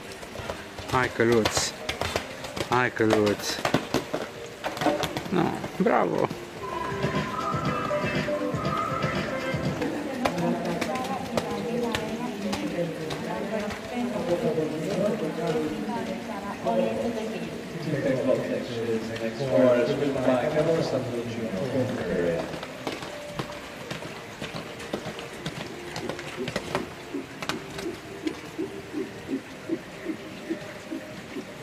Hai căluț! Hai căluț! No, bravo! Orientul de bine.